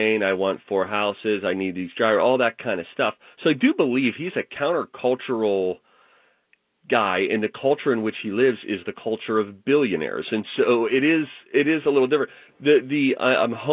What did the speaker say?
I want four houses. I need these drivers, all that kind of stuff. So I do believe he's a countercultural guy and the culture in which he lives is the culture of billionaires and so it is it is a little different the the I, i'm